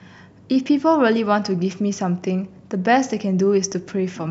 if people really want to give me something the best they can do is pray for